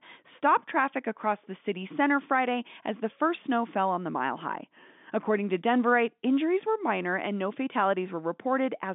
stopped traffic across the city center Friday as the first snow fell on the mile high. According to Denverite, injuries were minor and no fatalities were reported as